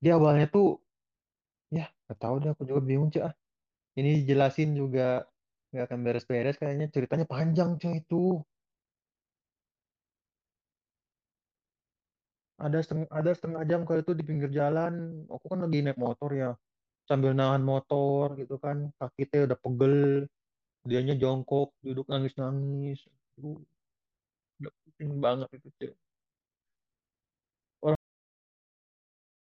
Dia awalnya tuh ya, gak tahu deh aku juga bingung cuy. ah. Ini jelasin juga nggak akan beres-beres kayaknya ceritanya panjang cuy itu. Ada setengah, ada setengah jam kali itu di pinggir jalan. Aku kan lagi naik motor ya. Sambil nahan motor gitu kan. Kaki teh udah pegel. Dianya jongkok, duduk nangis-nangis. Aduh, udah pusing banget itu teh. Orang